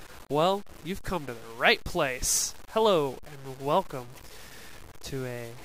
Well, you've come to the right place. Hello and welcome to a